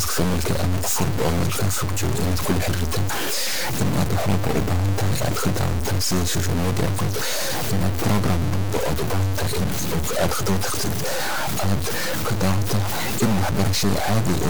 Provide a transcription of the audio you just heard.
dadka famailkay ama qof walbo oo meel ka fog joog inaad kulli xirirta. Inaad xalba u baahan tahay aad ka daawataa sidii social media akolda. Inaad program walba oo aad u baahan tahay in oo aad ka tagtid aad ka daawataa. In waxbarashada caadi